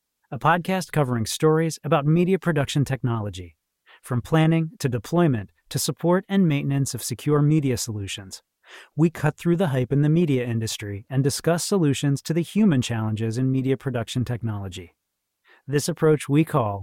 a podcast covering stories about media production technology, from planning to deployment to support and maintenance of secure media solutions. We cut through the hype in the media industry and discuss solutions to the human challenges in media production technology. This approach we call